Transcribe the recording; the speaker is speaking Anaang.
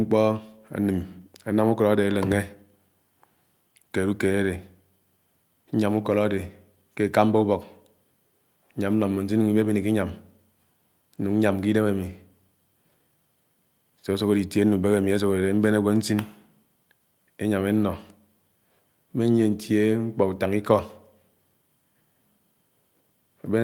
m̄kpó ánám ùkọ́d adé aléngé, ùkéd ùkéd ádé nyám ùkọd adé ke èkàmbá ùbọ́k nyàm nno mbin sinung ibébén ekińyam, nung iñyám ké idém ami itié nùbèbè ámi asúk adédé mbén ágwo nsiñ ényom éno. Mmenyie ntie mkpó ùtángikọ àbén